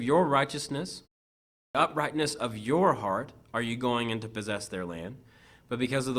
your righteousness, uprightness of your heart, are you going in to possess their land, but because of the